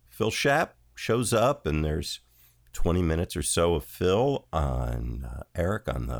Phil Schaap shows up, and there's 20 minutes or so of Phil on uh, Eric on the